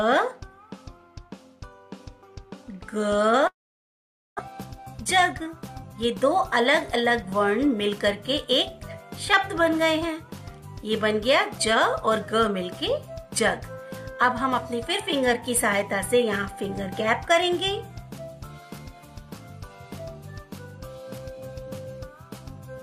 ग जग ये दो अलग अलग वर्ण मिलकर के एक शब्द बन गए हैं ये बन गया ज और ग मिलके जग अब हम अपने फिर फिंगर की सहायता से यहाँ फिंगर गैप करेंगे